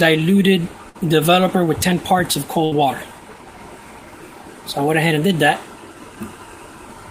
diluted developer with 10 parts of cold water. So I went ahead and did that